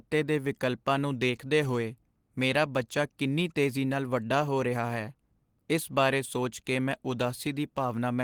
ਖਾਤੇ ਦੇ ਵਿਕਲਪਾਂ ਨੂੰ ਦੇਖਦੇ ਹੋਏ ਮੇਰਾ ਬੱਚਾ ਕਿੰਨੀ ਤੇਜ਼ੀ ਨਾਲ ਵੱਡਾ ਹੋ ਰਿਹਾ ਹੈ, ਇਸ ਬਾਰੇ ਸੋਚ ਕੇ ਮੈਂ ਉਦਾਸੀ ਦੀ ਭਾਵਨਾ